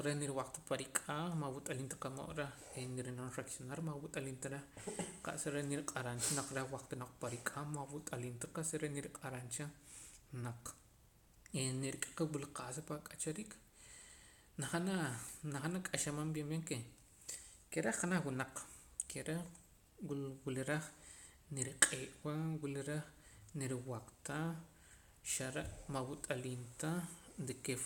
reh niriwaq ta pa' rik'aa ma awat'aliim ta qa'mood reh niri'nam reaccionar ma awat'aliim ta reh qa'sa re' niriq'aram cha naq reh waqta naq pa rik'aa ma awat'aliim ta qa'sa re' niriq'aram cha naq nirik'a qa qa'sa pan ak'achariik najaam na najaam na k'axamam bien bien ke reh janaj wunaq ke reh wula reh niriq'ee wa wula reh niriwaq ta xa re' ma awat'aliim ta de ke